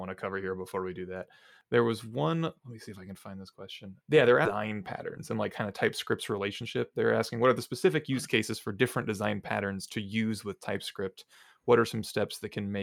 want to cover here before we do that. There was one, let me see if I can find this question. Yeah, they're design patterns and like kind of TypeScript's relationship. They're asking what are the specific use mm-hmm. cases for different design patterns to use with TypeScript? What are some steps that can